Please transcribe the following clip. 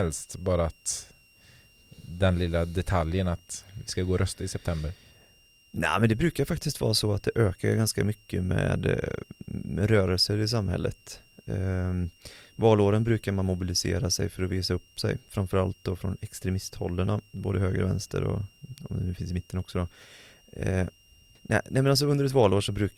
helst, bara att den lilla detaljen att vi ska gå och rösta i september? Nej, men det brukar faktiskt vara så att det ökar ganska mycket med, med rörelser i samhället. Eh, valåren brukar man mobilisera sig för att visa upp sig, framförallt då från extremisthållen, både höger och vänster och om det finns i mitten också. Då. Eh, nej, nej, men alltså under ett valår så